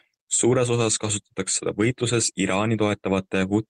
Suures osas kasutatakse seda võitluses Iraani toetatavate huthi